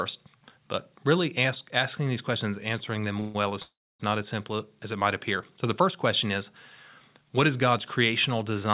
first, but really ask, asking these questions, answering them well, is not as simple as it might appear. So, the first question is what is God's creational design